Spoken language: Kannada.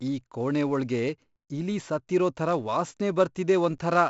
ಈ ಕೋಣೆ ಒಳ್ಗೆ ಇಲಿ ಸತ್ತಿರೋ ಥರ ವಾಸ್ನೆ ಬರ್ತಿದೆ ಒಂಥರ.